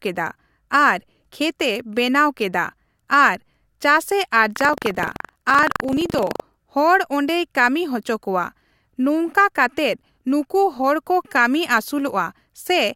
ᱠᱮᱫᱟ ᱾ ᱟᱨ ᱠᱷᱮᱛᱼᱮ ᱵᱮᱱᱟᱣ ᱠᱮᱫᱟ ᱟᱨ ᱪᱟᱥᱮ ᱟᱨᱡᱟᱣ ᱠᱮᱫᱟ, ᱟᱨ ᱩᱱᱤ ᱫᱚ ᱦᱚᱲ ᱚᱸᱰᱮᱭ ᱠᱟᱹᱢᱤ ᱦᱚᱪᱚ ᱠᱚᱣᱟ, ᱱᱚᱝᱠᱟ ᱠᱟᱛᱮᱫ ᱱᱩᱠᱩ ᱦᱚᱲ ᱠᱚ ᱠᱟᱹᱢᱤ ᱟᱥᱩᱞᱚᱜᱼᱟ ᱥᱮ